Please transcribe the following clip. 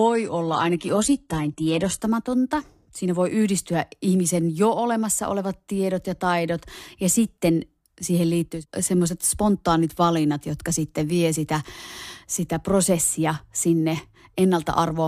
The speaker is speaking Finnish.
voi olla ainakin osittain tiedostamatonta – Siinä voi yhdistyä ihmisen jo olemassa olevat tiedot ja taidot ja sitten siihen liittyy semmoiset spontaanit valinnat, jotka sitten vie sitä, sitä prosessia sinne ennalta